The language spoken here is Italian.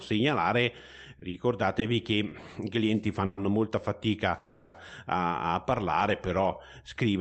segnalare, ricordatevi che i clienti fanno molta fatica a, a, parlare, però scrivere